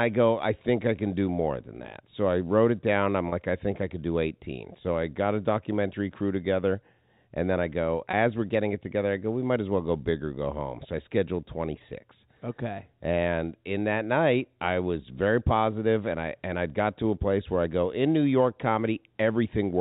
I go, I think I can do more than that. So I wrote it down. I'm like, I think I could do 18. So I got a documentary crew together. And then I go, as we're getting it together, I go, we might as well go big or go home. So I scheduled 26. Okay. And in that night, I was very positive and I and I'd got to a place where I go, in New York comedy, everything